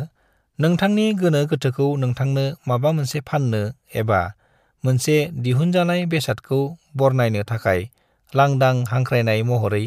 नोंथांनि गोनो गोथोखौ नोंथांनो माबा मोनसे फान्नो एबा मोनसे दिहुनजानाय बेसादखौ बरनायनो थाखाय लांदां हांख्रायनाय महरै